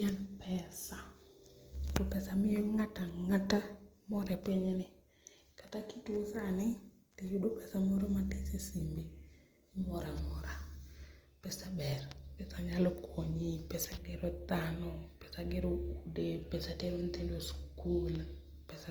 en pesa to pesa miyo ng'ata ng'ata mor epinyni. Kata kituo sani tiyudo pesa moro matin e simbi imor amora pesa ber pesa nyalo konyi pesa gero dhano pesa gero ute pesa tero nyithindo skul pesa